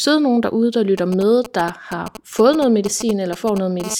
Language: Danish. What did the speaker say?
sidde nogen derude, der lytter med, der har fået noget medicin eller får noget medicin